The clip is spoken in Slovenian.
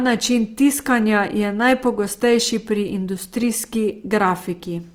način tiskanja je najpogostejši pri industrijski grafiki.